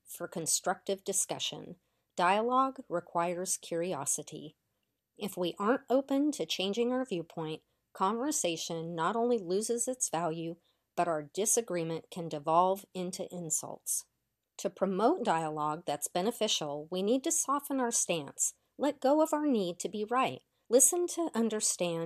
for constructive discussion. Dialogue requires curiosity. If we aren't open to changing our viewpoint, conversation not only loses its value, but our disagreement can devolve into insults. To promote dialogue that's beneficial, we need to soften our stance, let go of our need to be right, listen to understand